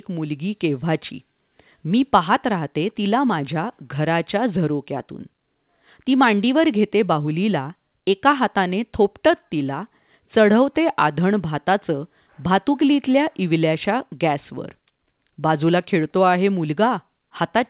एक मुलगी केव्हाची मी पाहत राहते तिला माझ्या घराच्या झरोक्यातून ती मांडीवर घेते बाहुलीला एका हाताने थोपटत तिला चढवते आधण भाताचं भातुकलीतल्या इविल्याशा गॅसवर बाजूला खेळतो आहे मुलगा हातात